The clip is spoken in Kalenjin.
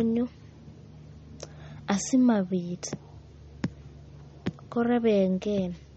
ndonyo asimabit korebebken